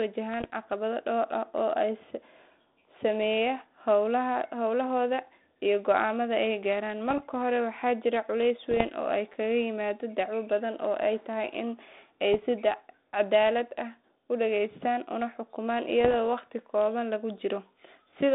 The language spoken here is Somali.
wajahaan caqabado dhowr ah oo saameeya howlahooda iyo go’aamada ay gaaraan. Marka hore waxaa jirta culays weyn oo kaga yimaada dacwado badan oo ay tahay in ay si cadaalad ah u dhageystaan una xukumaan iyadoo waqti kooban lagu jiro. Sidoo